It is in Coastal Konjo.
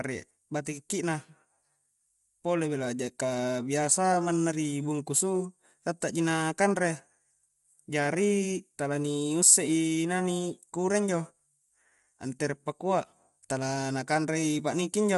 rie' bate kikki' na pole bela, jeka biasa manna ri bungkusu tatta ji na kanre jari tala ni usse i nani kura injo, antere pakua tala na kanrei pakniki injo